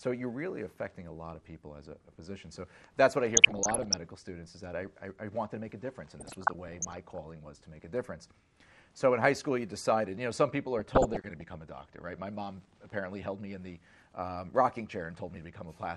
So you're really affecting a lot of people as a, a physician. So that's what I hear from a lot of medical students is that I, I, I wanted to make a difference. And this was the way my calling was to make a difference. So in high school, you decided, you know, some people are told they're going to become a doctor, right? My mom apparently held me in the um, rocking chair and told me to become a plastic